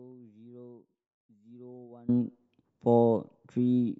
one four three